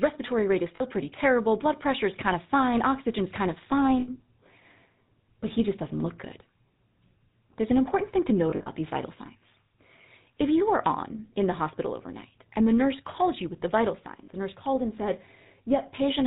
respiratory rate is still pretty terrible. Blood pressure is kind of fine. Oxygen is kind of fine. But he just doesn't look good. There's an important thing to note about these vital signs. If you were on in the hospital overnight and the nurse called you with the vital signs, the nurse called and said, Yep, patient